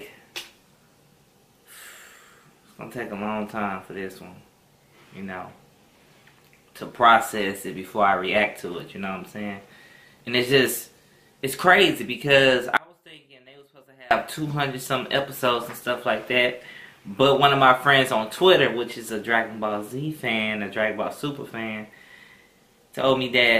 it's gonna take a long time for this one, you know, to process it before I react to it. You know what I'm saying? And it's just it's crazy because I have 200 some episodes and stuff like that. But one of my friends on Twitter, which is a Dragon Ball Z fan, a Dragon Ball Super fan, told me that